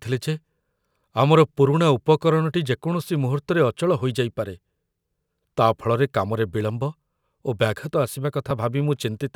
ଯେ ଆମର ପୁରୁଣା ଉପକରଣଟି ଯେକୌଣସି ମୁହୂର୍ତ୍ତରେ ଅଚଳ ହୋଇଯାଇପାରେ। ତା' ଫଳରେ କାମରେ ବିଳମ୍ବ ଓ ବ୍ୟାଘାତ ଆସିବା କଥା ଭାବି ମୁଁ ଚିନ୍ତିତ।